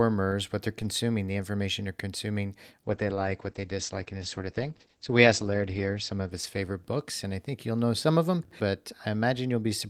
performers, what they're consuming, the information they're consuming, what they like, what they dislike, and this sort of thing. So we asked Laird here some of his favorite books, and I think you'll know some of them, but I imagine you'll be